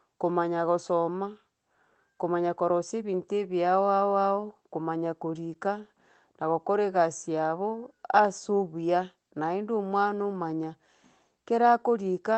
komanya gosoma, komanya korosia ebinto ebi ao ao ao komanya korika na gokora egasi yabo ase obuya, naende omwana omanya. Kero akorika,